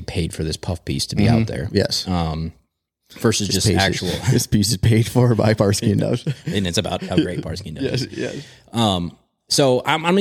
paid for this puff piece to be mm-hmm. out there yes um, versus just, just actual this piece is paid for by Parrsky and and it's about how great Parrsky does yes yes um, so I'm, I'm going